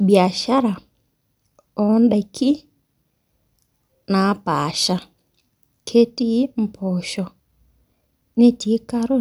biashara oo idaikin napaasha. Ketii imposho neeti carrot